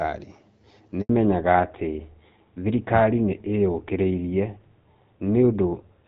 nĩ menyaga atĩ thirikari nĩ ĩyũkĩrĩirie nĩ ũndũ